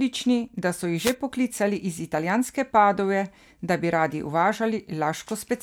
odlični, da so jih že poklicali iz italijanske Padove, da bi radi uvažali Laško